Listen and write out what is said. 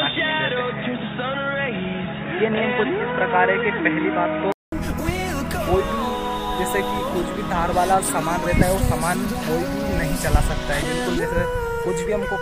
हैं ये नियम कुछ इस प्रकार है कि पहली बात तो जैसे कि कुछ भी तार वाला सामान रहता है वो सामान कोई भी नहीं चला सकता है बिल्कुल जैसे कुछ भी हमको